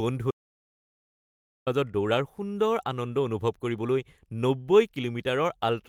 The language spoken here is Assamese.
বন্ধুৱে মাজত দৌৰাৰ সুন্দৰ আনন্দ অনুভৱ কৰিবলৈ ৯০ কিলোমিটাৰৰ